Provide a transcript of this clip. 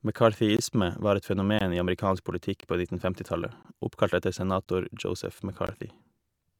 «McCarthyisme» var et fenomen i amerikansk politikk på 1950-tallet , oppkalt etter senator Joseph McCarthy.